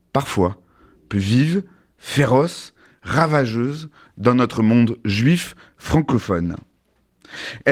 parfois plus vive, féroce, ravageuse dans notre monde juif francophone. Elle